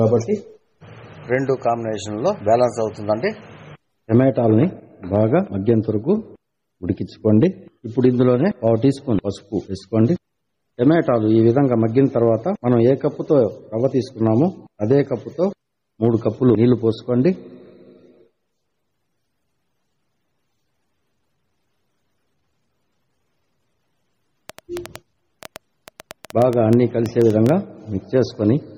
కాబట్టి రెండు కాంబినేషన్లో బ్యాలెన్స్ అవుతుందండి టమాటాలని బాగా మధ్యంత వరకు ఉడికించుకోండి ఇప్పుడు ఇందులోనే పావు టీ స్పూన్ పసుపు వేసుకోండి టమాటాలు ఈ విధంగా మగ్గిన తర్వాత మనం ఏ కప్పుతో రవ్వ తీసుకున్నామో అదే కప్పుతో మూడు కప్పులు నీళ్లు పోసుకోండి బాగా అన్నీ కలిసే విధంగా మిక్స్ చేసుకొని